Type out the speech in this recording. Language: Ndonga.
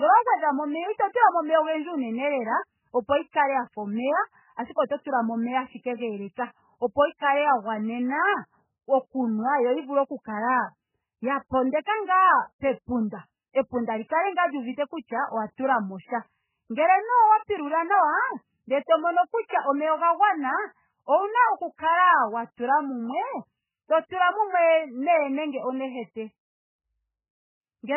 Ngele owa gwedhamo omeya ito tulamo omeya ogendji unene lela opo yi kale yafa omeya ashike oto tulamo ashike omeya ashike geeleka opo yi kale ya gwanena okunwa. yo yi kale ya pondeka ngaa pepunda. Epunda li kale ngaa lyuuvite kutya owa tulamo sha. Ngele nee owa pilula nawa ndele to mono kutya omeya oga gwana. owuna oku kala wa tula mumwe. to tula mumwe nee nenge onehete. Ngele